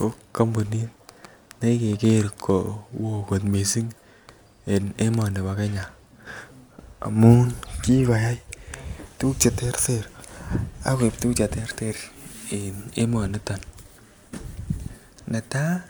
ko kampunit nekikeker ko oo kot mising en emoni bo Kenya amun kikoyai tuguk Che terter ak koib tuguk Che terter en emonito netai